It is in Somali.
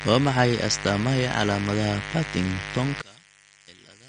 Waa maxay astamaha iyo calaamadaha Partingtonka ciladaha?